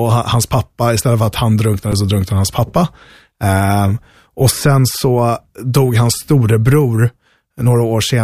hans pappa, istället för att han drunknade så drunknade hans pappa. Uh, och sen så dog hans storebror några år